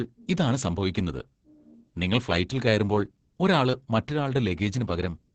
ഇതാണ് സംഭവിക്കുന്നത്. നിങ്ങൾ ഫ്ലൈറ്റിൽ കയറുമ്പോൾ ഒരാള് മറ്റൊരാളുടെ ലഗേജിന് പകരം